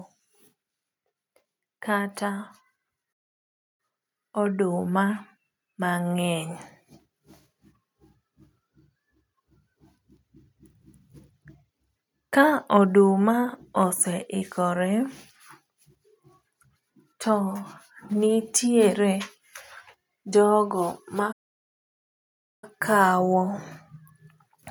kata oduma mang'eny. Ka oduma oseikore to nitiere jogo makaw